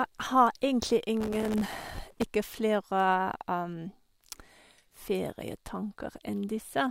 har egentlig ingen ikke flere ferietanker enn disse.